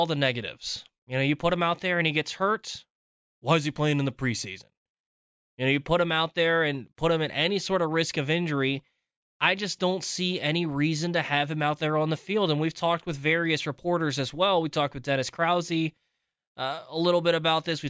the negatives. You know, you put him out there and he gets hurt. Why is he playing in the preseason? You know, you put him out there and put him at any sort of risk of injury. I just don't see any reason to have him out there on the field. And we've talked with various reporters as well. We talked with Dennis Krause uh, a little bit about this. We